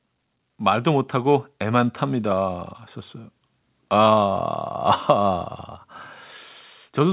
말도 못하고 애만 탑니다. 썼어요. 아, 저도